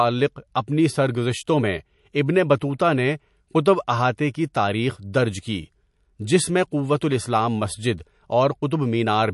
متعلق اپنی سرگزشتوں میں، ابن بطوطہ نے قطب احاطے کی تاریخ درج کی، جس میں قوۃ الاسلام مسجد اور قطب مینار